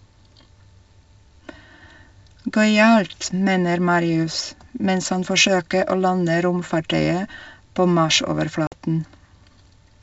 - Gøyalt, mener Marius, mens han forsøker å lande romfartøyet på Mars-overflaten.